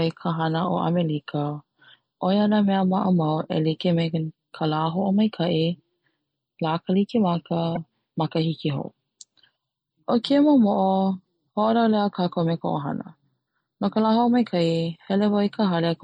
ai ka hana o amelika ʻoe na mea maʻamau e like me ka lā hoʻomaikaʻi, kalikimaka, mahakihi hou. o keia mau moʻo hoʻolauleʻa kakou me ka ʻohana, no ka la hoʻomaikaʻi hele wau i ka hale a